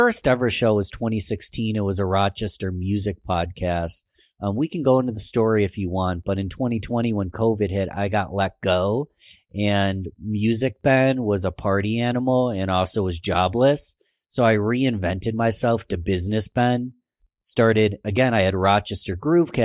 first ever show was 2016. It was a Rochester music podcast. Um, we can go into the story if you want, but in 2020, when COVID hit, I got let go, and Music Ben was a party animal and also was jobless. So I reinvented myself to Business Ben. Started again, I had Rochester Groovecast,